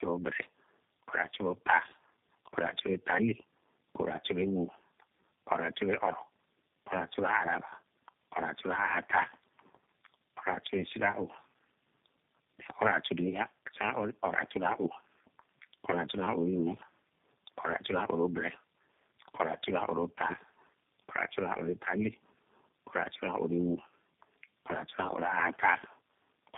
obere, kora chu otar, kora chu talle, kora chu ewo, kora chu oro, kora chu araba, kora chu atar, kora chu siraou, kkora chu aowe, kora chu ore nne, kara chu ore bere, kora chu ore tar, kora chu ore talle, kora chu ore ewo, kora chu oro